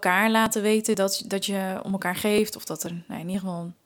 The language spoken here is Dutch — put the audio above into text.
elkaar laten weten dat, dat je om elkaar geeft. Of dat er nou, in ieder geval,